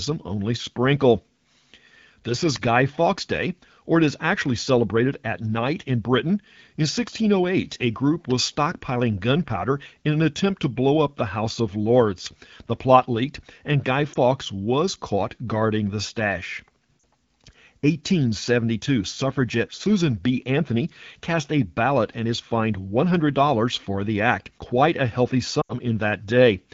only sprinkle. This is Guy Fawkes Day, or it is actually celebrated at night in Britain. In 1608, a group was stockpiling gunpowder in an attempt to blow up the House of Lords. The plot leaked, and Guy Fawkes was caught guarding the stash. 1872, suffragette Susan B. Anthony cast a ballot and is fined $100 for the act, quite a healthy sum in that day.